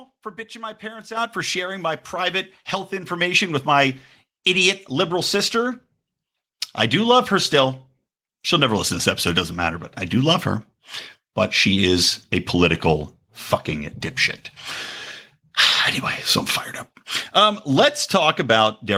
for bitching my parents out for sharing my private health information with my idiot liberal sister? I do love her still. She'll never listen to this episode, doesn't matter, but I do love her. But she is a political fucking dipshit. Anyway, so I'm fired up. Um, let's talk about